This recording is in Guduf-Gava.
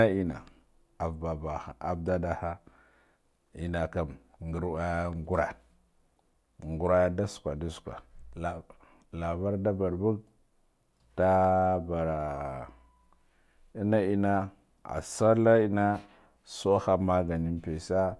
enna ava babaha ava daddaha enna kara ngaru ah ngurra ngara nda sukhanda sukwa lab labar da barbug nda bora an na enna asala enna saha magane pissa